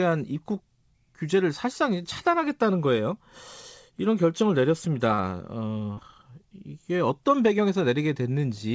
대한 입국 규제를 사실상 차단하겠다는 거예요. 이런 결정을 내렸습니다. 어, 이게 어떤 배경에서 내리게 됐는지,